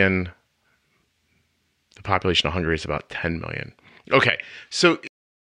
The population of Hungary is about 10 million. Okay, so it,